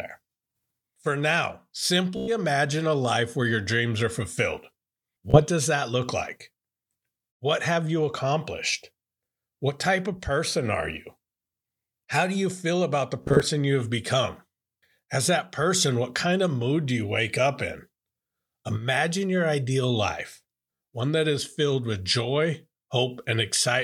there. For now, simply imagine a life where your dreams are fulfilled. What does that look like? What have you accomplished? What type of person are you? How do you feel about the person you have become? As that person, what kind of mood do you wake up in? Imagine your ideal life, one that is filled with joy, hope, and excitement.